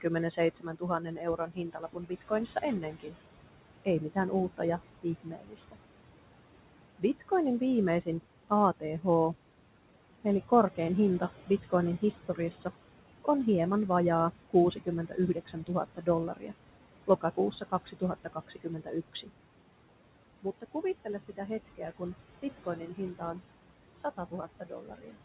47 000 euron hintalapun bitcoinissa ennenkin. Ei mitään uutta ja ihmeellistä. Bitcoinin viimeisin ATH, eli korkein hinta bitcoinin historiassa, on hieman vajaa 69 000 dollaria lokakuussa 2021. Mutta kuvittele sitä hetkeä, kun bitcoinin hinta on 100 000 dollaria.